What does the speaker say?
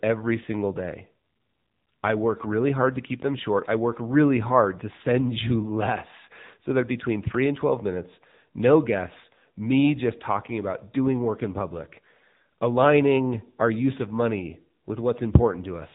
every single day. I work really hard to keep them short. I work really hard to send you less. So they're between three and 12 minutes, no guests, me just talking about doing work in public, aligning our use of money, with what's important to us